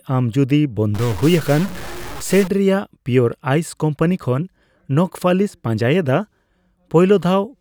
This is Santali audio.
ᱟᱢ ᱡᱩᱫᱤ ᱵᱚᱱᱫᱷᱚ ᱦᱩᱭ ᱟᱠᱟᱱ ᱥᱮᱰ ᱨᱮᱭᱟᱜ ᱯᱤᱣᱚᱨ ᱟᱭᱤᱥ ᱠᱳᱢᱯᱟᱱᱤ ᱠᱷᱚᱱ ᱱᱚᱠᱷ ᱯᱟᱹᱞᱤᱥ ᱯᱟᱸᱡᱟᱭ ᱮᱫᱟ, ᱯᱳᱭᱞᱳᱫᱷᱟᱣ